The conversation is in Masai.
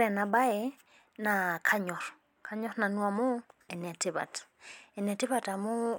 ena bae naa kanyor. kanyor, nanu amu ene tipat. ene tipat amu